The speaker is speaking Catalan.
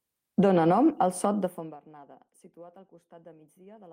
Dóna nom al Sot de Font Bernada, situat al costat de migdia de